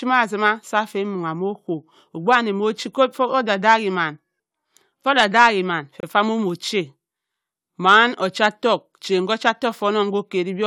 chi mazima saffe mon e m-okp obga m’ochi fo odak-dak e man fo odak-dake nun eff va omo ochi a mau ocha ottoku eann ka ocha ottoku fo onnong ko kari do